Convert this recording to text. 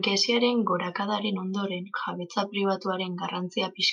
Burgesiaren gorakadaren ondoren, jabetza pribatuaren garrantzia